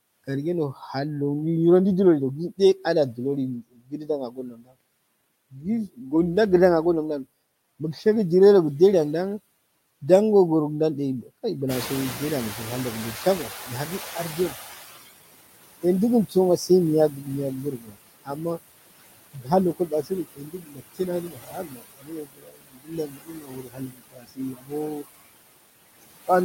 ko adigendo hallodo niro ndodido duda ada didok agol noggan gi gogudan agol nogudado mughegu jire jilengudan dan goragudaya hey kayi bullan sso ndaliyaso halloguule ilshago mihakun ardiya edugusoma sayi miyagu miyagu ngoro ndalu amma gu hallogun